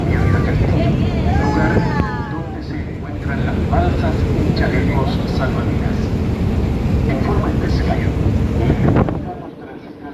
cubierta el lugar donde se encuentran las balsas y chalecos salvavidas. En forma especial, necesitamos transitar